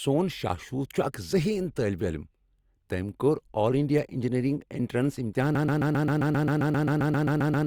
سون شاشوت چُھ اکھ ذہین طالب علم۔ تٔمۍ کوٚر آل انڈیا انجینیرنگ انٹرینس امتحان